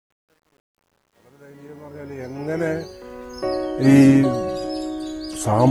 വളരെ ദയനീയമാണ് വളരെ ദയനീയം എന്ന് പറഞ്ഞാൽ എങ്ങനെ ഈ സാമൂഹ്യ